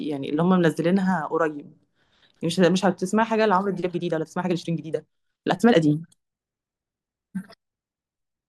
يعني اللي هم منزلينها قريب يعني مش مش هتسمعي حاجة لعمرو دياب جديدة ولا تسمعي حاجة لشيرين جديدة لا هتسمعي القديم